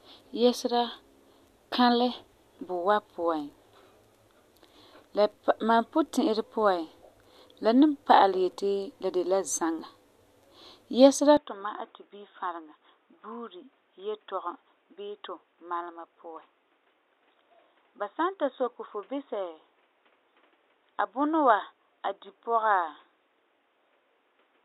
yɛsera kãlɛ buwai puan, la pa mam puti'irɛ puan la ni pa'alɛ ti la de la zãŋa yɛsera tumam Atibiire fãreŋa buuri yetɔgum bii tu malema puan. Ba san ta soke fu bisɛ Abunɔ wa, a di pɔga?